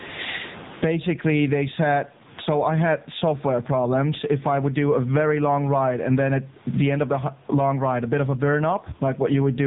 basically they said so I had software problems. If I would do a very long ride, and then at the end of the long ride, a bit of a burn up, like what you would do